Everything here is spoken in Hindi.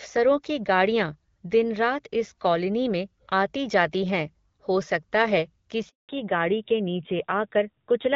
अफ़सरों की गाड़ियां, दिन रात इस कॉलनी में, आती जाती हैं, हो सकता है, किसी की गाड़ी के नीचे आकर, कुचला